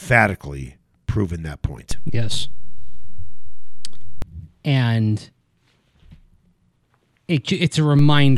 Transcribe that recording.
emphatically proven that point? Yes. And it, it's a reminder